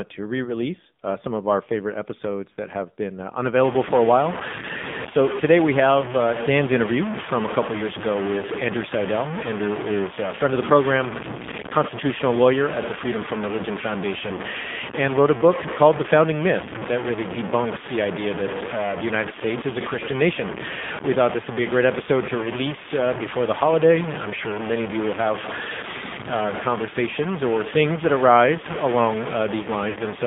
to re release uh, some of our favorite episodes that have been uh, unavailable for a while. So today we have uh, Dan's interview from a couple years ago with Andrew Seidel. Andrew is a friend of the program, constitutional lawyer at the Freedom from Religion Foundation, and wrote a book called The Founding Myth that really debunks the idea that uh, the United States is a Christian nation. We thought this would be a great episode to release uh, before the holiday. I'm sure many of you will have uh, conversations or things that arise along uh, these lines, and so